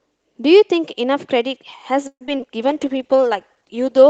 do you think enough credit has been given to people like you though